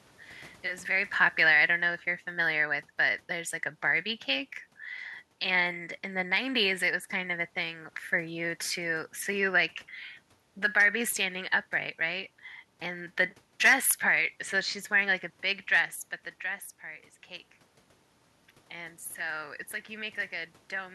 It was very popular. I don't know if you're familiar with, but there's like a Barbie cake. And in the 90s, it was kind of a thing for you to, so you like the Barbie standing upright, right? And the dress part, so she's wearing like a big dress, but the dress part is cake. And so it's like you make like a dome